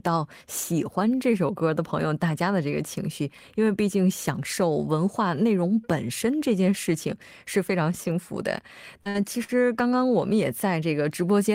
到喜欢这首歌的朋友大家的这个情绪，因为毕竟享受文化内容本身这件事情是非常幸福的。那其实刚刚我们也在这个直播间